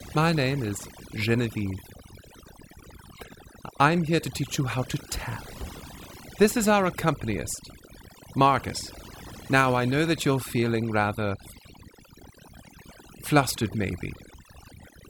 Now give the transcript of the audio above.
my name is Genevieve." I'm here to teach you how to tap. This is our accompanist, Marcus. Now, I know that you're feeling rather flustered, maybe.